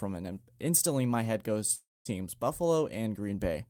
from it? And instantly, my head goes teams: Buffalo and Green Bay.